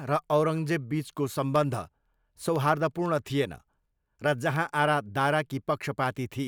र औरङ्गजेबबिचको सम्बन्ध सौहार्दपूर्ण थिएन र जहाँआरा दाराकी पक्षपाती